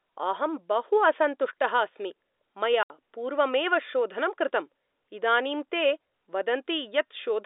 अहं बहु असन्तुष्टः अस्मि, मया पूर्वमेव शोधनं कृतं, इदानीं ते वदन्ति यत्